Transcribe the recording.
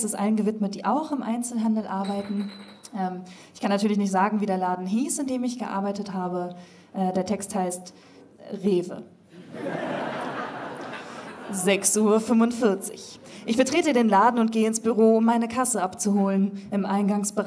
ist allen gewidmet, die auch im Einzelhandel arbeiten. Ähm, ich kann natürlich nicht sagen, wie der Laden hieß, in dem ich gearbeitet habe. Äh, der Text heißt Rewe. 6.45 Uhr. Ich betrete den Laden und gehe ins Büro, um meine Kasse abzuholen. Im Eingangsbereich